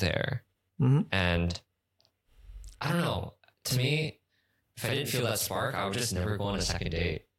there. Mm-hmm. And I don't know. To me, if I didn't feel that spark, I would just never go on a second date.